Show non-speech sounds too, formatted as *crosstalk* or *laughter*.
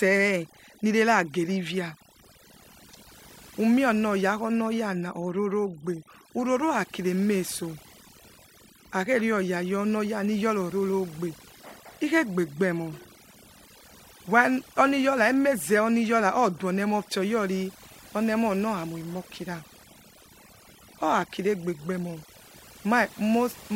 nirerageriwia umioneys akhonoyang ororogbe uroroakiremeso (morse) akheriaya ohoyana iyora ororogbe *noise* ikhegbebe mo why emeze oniyora adonemofia oniemongoramoimokira orakiregbebekno maipotsio